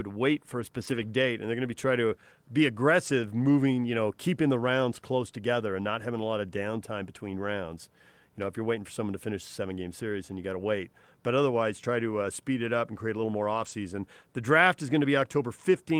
would wait for a specific date, and they're going to be trying to be aggressive, moving, you know, keeping the rounds close together and not having a lot of downtime between rounds. You know, if you're waiting for someone to finish a seven game series and you got to wait, but otherwise try to uh, speed it up and create a little more offseason. The draft is going to be October 15th,